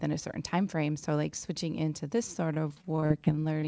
a certain time frame. So like switching into this sort of work and learning